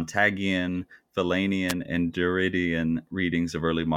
Sontagian, Phelanian, and Derridian readings of early